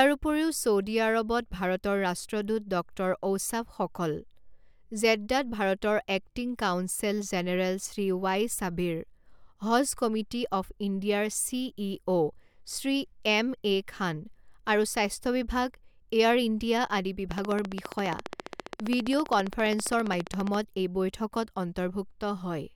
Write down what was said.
উপৰিও, চৌডি আৰবত ভাৰতৰ ৰাষ্ট্ৰদূত ডক্টৰ ঔসাফ সকল, জেড্ডাত ভাৰতৰ acting consul general Shri Y Sabir, Haj committee of ইণ্ডিয়াৰ C E O Shri M A Khan আৰু স্বাস্থ্য বিভাগ, এয়াৰ ইণ্ডিয়া আদি বিভাগৰ বিষয়া ভিডিঅ কনফাৰেঞ্চৰ মাধ্যমত এই বৈঠকত অন্তৰ্ভুক্ত হয়।